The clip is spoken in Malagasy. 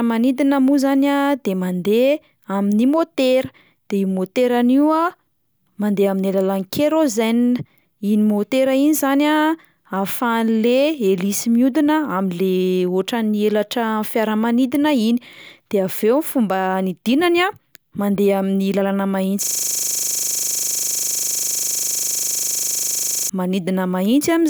fiaramanidina moa zany a de mandeha amin'ny motera de io moterany io a mandeha amin'ny alalan'ny kérosène, iny motera iny zany a ahafahan'le hélice mihodina amin'le ohatran'ny helatra amin'ny fiaramanidina iny, de avy eo ny fomba hanidinana a mandeha amin'ny làlana mahitsy manidina mahitsy amin'izay